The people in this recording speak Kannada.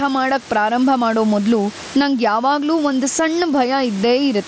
ಮಾಡಕ್ ಪ್ರಾರಂಭ ಮಾಡೋ ಮೊದ್ಲು ನಂಗ್ ಯಾವಾಗ್ಲೂ ಒಂದ್ ಸಣ್ ಭಯ ಇದ್ದೇ ಇರುತ್ತೆ.